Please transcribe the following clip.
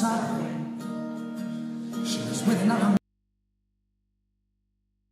suffering. She was with another